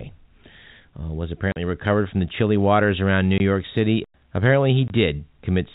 uh, was apparently recovered from the chilly waters around New York City. Apparently, he did commit